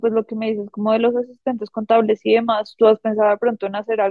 pues lo que me dices, como de los asistentes contables y demás, ¿tú has pensado de pronto en hacer